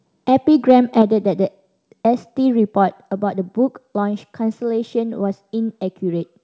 epigram added that the S T report about the book launch cancellation was inaccurate